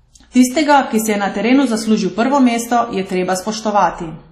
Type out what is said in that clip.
Tistega, ki si je na terenu zaslužil prvo mesto, je treba spoštovati.